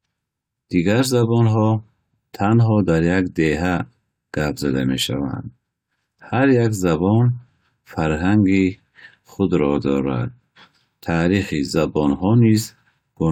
Дигар забонҳо танҳо дар як деҳа гап зада мешаванд. Ҳар як забон фарҳанги худро дорад. Таърихи забонҳо низ